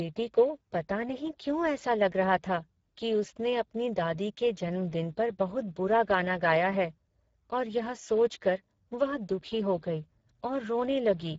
बेटी को पता नहीं क्यों ऐसा लग रहा था कि उसने अपनी दादी के जन्मदिन पर बहुत बुरा गाना गाया है और यह सोचकर वह दुखी हो गई और रोने लगी।